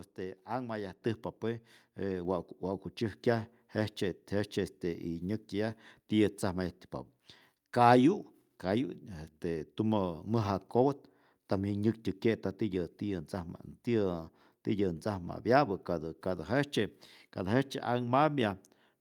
este anhmayajtäjpa pue, e wa'ku wa'ku tzyäjkyaj jejtzye jejtzye este y nyäktyäyaj tiyä tzajmatyäjpapä, kayu' kayu tumä mäja kopät, tambien nyäktyäkye'ta tityä tiyä ntzajama tiyä tityä ntzajmapyapä, katä katä jejtzye katä jejtzye anhmapya